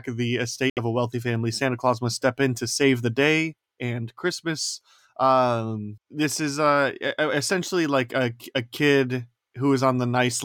the estate of a wealthy family, Santa Claus must step in to save the day and Christmas. Um, this is uh, essentially like a, a kid who is on the nice